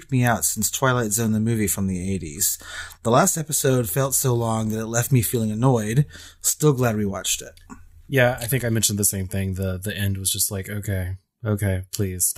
me out since Twilight Zone, the movie from the 80s. The last episode felt so long that it left me feeling annoyed. Still glad we watched it. Yeah, I think I mentioned the same thing. The the end was just like, okay, okay, please